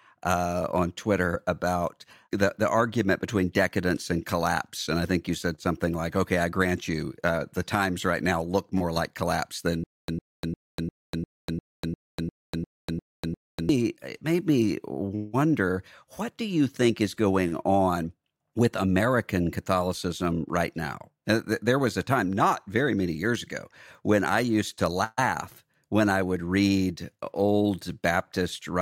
uh, on Twitter about the, the argument between decadence and collapse. And I think you said something like, okay, I grant you, uh, the times right now look more like collapse than, me it made me wonder what do you think is going on with American Catholicism right now? Uh, there was a time, not very many years ago, when I used to laugh when I would read old Baptist